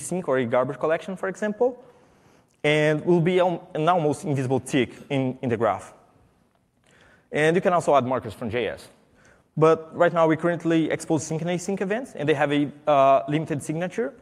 vsync or a garbage collection, for example, and will be an almost invisible tick in, in the graph. And you can also add markers from JS. But right now, we currently expose sync and async events, and they have a uh, limited signature